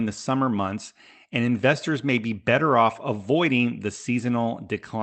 the summer months and investors may be better off avoiding the seasonal decline.